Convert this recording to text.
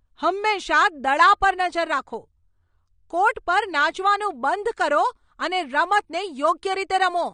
હંમેશા દડા પર નજર રાખો. કોર્ટ પર નાચવાનું બંધ કરો અને રમતને યોગ્ય રીતે રમો.